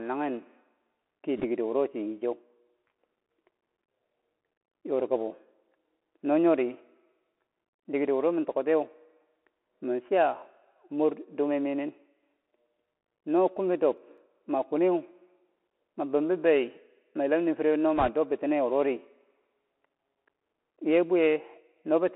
nanghen ki dikedo wuro chiyi cheu yorikabo nonyori dikero wuro matoktiye minchiya mor dume mii nen wo kum bi dob ma kweneu, ma bom bibei mayilam nii fireu ma ma dob bitinewuroti, ye bwiye no